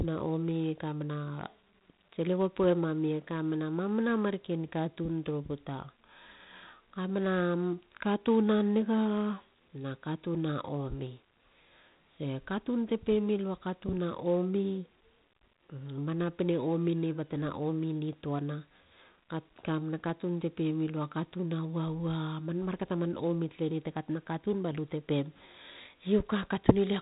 a omi ma napin omi ne. batena na omi nitoana. kattun bena